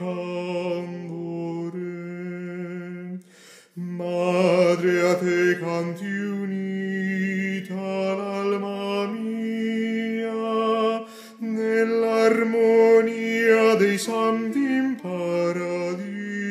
candore. Madre a te canti unire, dei santi in paradiso